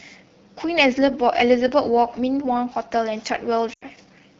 Queen Elizabeth Walk Min Wah Hotel and Chartwell Drive